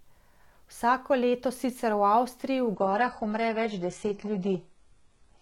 Vsako leto sicer v Avstriji v gorah umre več deset ljudi.